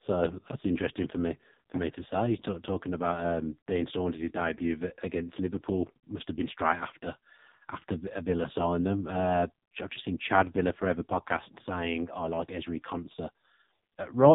so that's interesting for me for me to say. He's t- talking about um, Dean Saunders' debut v- against Liverpool. Must have been straight after after v- Villa signed them. Uh, I've just seen Chad Villa Forever podcast saying I like Ezri Konsa at uh, right